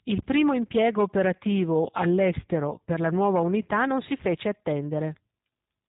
Il primo impiego operativo all'estero per la nuova unità non si fece attendere.